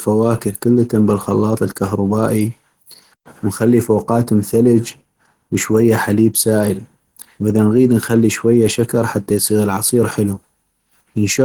الفواكه كلتم بالخلاط الكهربائي ونخلي فوقاتم ثلج وشوية حليب سائل ، واذا نغيد نخلي شوية شكر حتى يصيغ العصير حلو ، نشغل